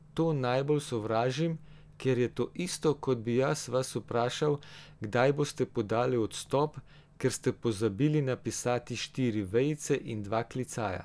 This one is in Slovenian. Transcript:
To najbolj sovražim, ker je to isto, kot bi jaz vas vprašal, kdaj boste podali odstop, ker ste pozabili napisati štiri vejice in dva klicaja.